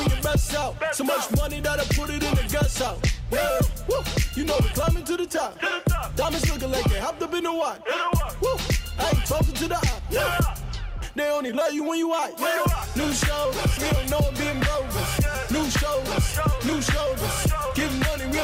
bust out. so much money that I put it in the guts out. Yeah. Woo. You know we climbing to the top. Diamonds looking like they hopped up in the watch. Woo. I ain't talking to the op. Yeah. They only love you when you out. Yeah. New shows, we don't know I'm being broke. New shows, new shows. Give money, we